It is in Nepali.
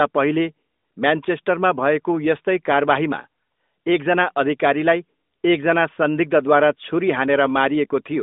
पहिले म्यान्चेस्टरमा भएको यस्तै कारबाहीमा एकजना अधिकारीलाई एकजना संदिग्धद्वारा छुरी हानेर मारिएको थियो,